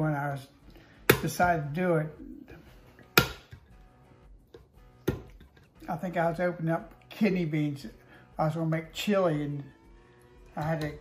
when I was decided to do it. I think I was opening up kidney beans. I was gonna make chili and I had to